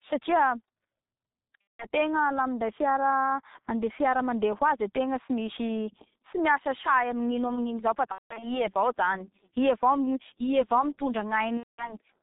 satria ategna la minday fiara mandeha fiara mandeha hoa azy ategna tsy misy tsy miasa say amignino amignino zao fa dafa i avao zany i avaozany i avao mitondra gnainy